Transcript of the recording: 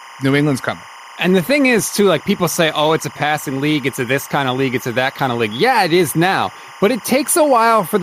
New England's coming. And the thing is, too, like people say, oh, it's a passing league. It's a this kind of league. It's a that kind of league. Yeah, it is now. But it takes a while for